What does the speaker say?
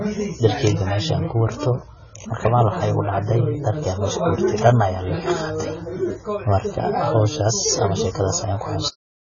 dharkeyga mesha an kuwarto, marka malin waxaa igu dhacday dharkii an mesha kuwartay dhamaan aya liga qaatay marka howshas ama shekadaas.